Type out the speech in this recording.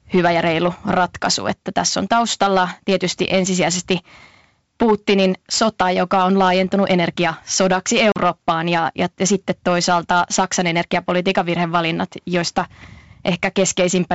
hyvä ja reilu ratkaisu. Että tässä on taustalla tietysti ensisijaisesti – Putinin sota, joka on laajentunut energiasodaksi Eurooppaan ja, ja, ja sitten toisaalta Saksan energiapolitiikan virhevalinnat, joista ehkä keskeisimpänä